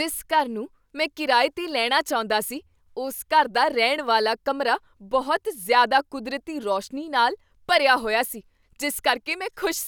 ਜਿਸ ਘਰ ਨੂੰ ਮੈਂ ਕਿਰਾਏ 'ਤੇ ਲੈਣਾ ਚਾਹੁੰਦਾ ਸੀ, ਉਸ ਘਰ ਦਾ ਰਹਿਣ ਵਾਲਾ ਕਮਰਾ ਬਹੁਤ ਜ਼ਿਆਦਾ ਕੁਦਰਤੀ ਰੌਸ਼ਨੀ ਨਾਲ ਭਰਿਆ ਹੋਇਆ ਸੀ, ਜਿਸ ਕਰਕੇ ਮੈਂ ਖੁਸ਼